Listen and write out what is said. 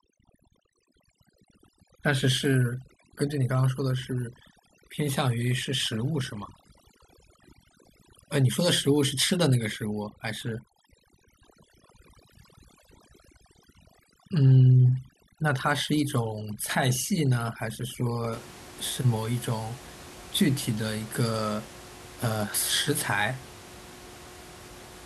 但是是根据你刚刚说的是偏向于是食物，是吗？呃，你说的食物是吃的那个食物，还是？嗯，那它是一种菜系呢，还是说是某一种具体的一个呃食材？